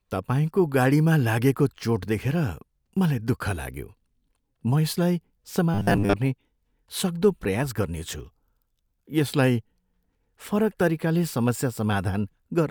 तपाईँको गाडीमा लागेको चोट देखेर मलाई दुःख लाग्यो, म यसलाई समाधान गर्न सक्दो प्रयास गर्नेछु। यसलाई फरक तरिकाले समस्या समाधान गर्न